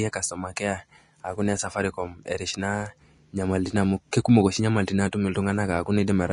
e customer care aaku naa e Safaricom erish naa inyamalitin amu kekumok oshi inyamalitin naatum iltung'ana aaku keidim